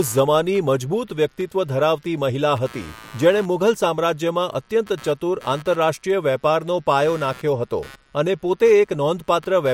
ઉઝ ઝમાની મજબૂત વ્યક્તિત્વ ધરાવતી મહિલા હતી જેણે મુઘલ સામ્રાજ્યમાં અત્યંત ચતુર આંતરરાષ્ટ્રીય વેપારનો પાયો નાંખ્યો હતો અને પોતે એક નોંધપાત્ર